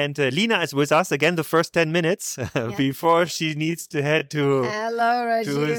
And uh, Lina is with us again the first 10 minutes yeah. before she needs to head to. Hello, Rajiv. To